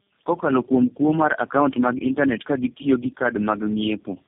kokalo kuom kuo mar akaunt mag intanet ka gitiyo gi Kad mag Nyiepo.